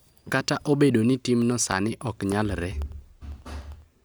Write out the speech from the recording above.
Kata obedo ni timno sani ok nyalre,